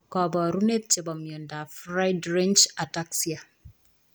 Kaparunet chepo miondap friedreich ataxia